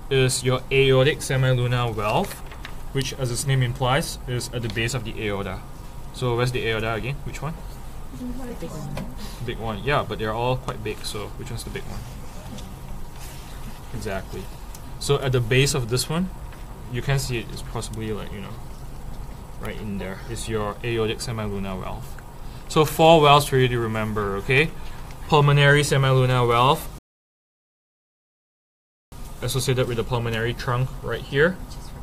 is your aortic semilunar valve, which as its name implies is at the base of the aorta. So where's the aorta again? Which one? The big one. Big one, yeah, but they're all quite big, so which one's the big one? Exactly. So at the base of this one, you can see it is possibly like, you know, right in there is your aortic semilunar valve. So four valves for you to remember, okay? Pulmonary semilunar valve, associated with the pulmonary trunk right here.